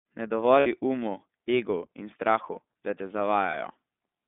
Ne dovoli umu, egu in strahu, da te zavajajo.